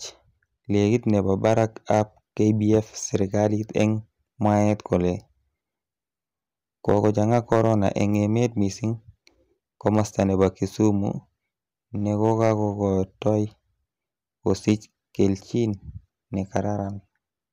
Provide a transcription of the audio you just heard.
ligit nebo barak ab KBF serkalit eng mwaet kole kokochang'a corona eng emet mising ko masta nebo Kisumu nekokakotoi kosich kelchin nekararan.